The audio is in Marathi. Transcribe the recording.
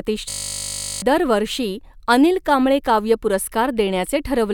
प्रत़िष्ठानने दरवर्षी अनिल कांबळे काव्य पुरस्कार देण्याचे ठरवले